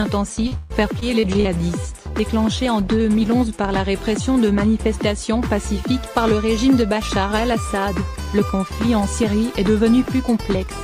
intensifs pour faire plier les djihadistes. Déclenché en 2011 par la répression de manifestations pacifiques par le régime de Bachar el-Assad, le conflit en Syrie est devenu plus complexe,